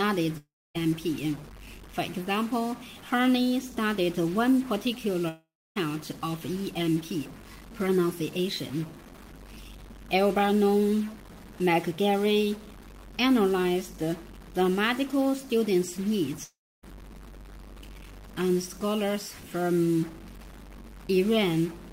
studied EMPM. For example, Herney studied one particular aspect of EMP, pronunciation. Elbanon McGarry analyzed the medical students' needs. And scholars from Iran